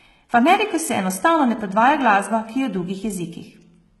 V Ameriki se enostavno ne predvaja glasba, ki je v drugih jezikih.